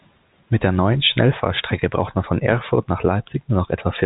Mit der neuen Schnellfahrstrecke braucht man von Erfurt nach Leipzig nur noch etwa